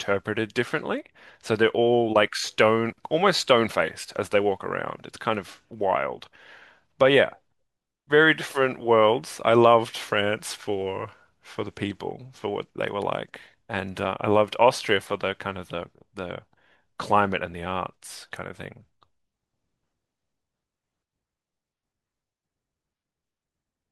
interpreted differently. So they're all like stone, almost stone-faced as they walk around. It's kind of wild. But yeah, very different worlds. I loved France for for the people, for what they were like. And uh, I loved Austria for the kind of the the climate and the arts kind of thing.